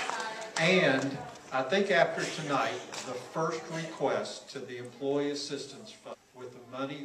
And I think after tonight, the first request to the Employee Assistance Fund with the money